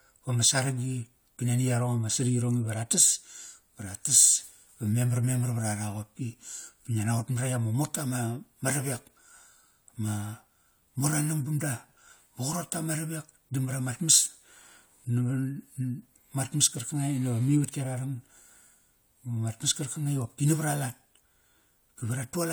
vama saragi ki nani yarong amasariyirong iva ra tas ba ra tas, ba memar, memar vra ra qopki. Ngia naqot mara i ama mota ma, ma ravek. Ma mor anang bam da. Maqarota ma ravek di mara mat mas. Mat mas karkanga i nava mivatki ararang. Ba mat mas karkanga i qopk navar alat. Ki ve ra tualat